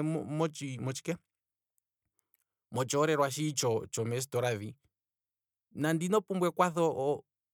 motshike, motshoolelwa shi tsho meesitola dhi nande ino pumbwa ekwatho,